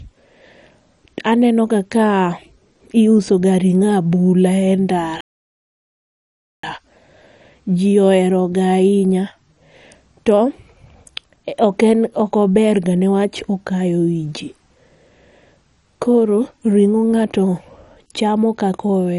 Anenoga ka iusoga ring'o abula e ndara ,jii oheroga ahinya. To, ok ober ga ne wach okayo ii jii. Koro ,ring'o ng'ato chamo kakohero.